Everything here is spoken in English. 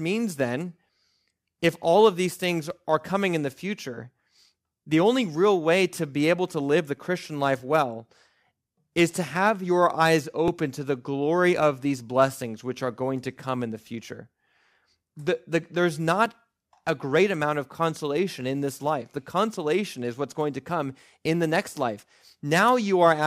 means then, if all of these things are coming in the future, the only real way to be able to live the Christian life well is to have your eyes open to the glory of these blessings which are going to come in the future. The, the, there's not a great amount of consolation in this life. The consolation is what's going to come in the next life. Now you are